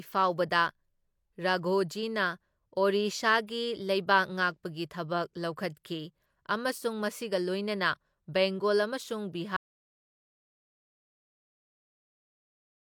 ꯐꯥꯎꯕꯗ ꯔꯥꯘꯣꯖꯤꯅ ꯑꯣꯔꯤꯁꯥꯒꯤ ꯂꯩꯕꯥꯛ ꯉꯥꯛꯄꯒꯤ ꯊꯕꯛ ꯂꯧꯈꯠꯈꯤ, ꯑꯃꯁꯨꯡ ꯃꯁꯤꯒ ꯂꯣꯏꯅꯅ ꯕꯦꯡꯒꯣꯜ ꯑꯃꯁꯨꯡ ꯕꯤꯍꯥꯔꯗ ꯂꯥꯟꯗꯥꯈꯤ꯫